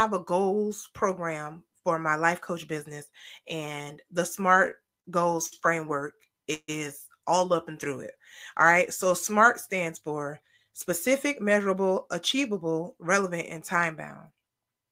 have a goals program for my life coach business, and the SMART goals framework is all up and through it. All right. So SMART stands for specific, measurable, achievable, relevant, and time bound.